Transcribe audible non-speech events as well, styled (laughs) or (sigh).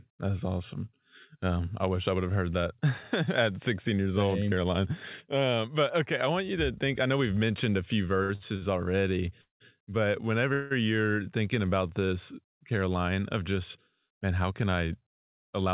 That's awesome. Um, I wish I would have heard that (laughs) at 16 years old, Caroline. Uh, but okay, I want you to think. I know we've mentioned a few verses already, but whenever you're thinking about this, Caroline, of just, man, how can I allow